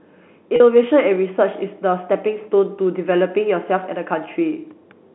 innovation and research is the stepping stone to developing yourself and the country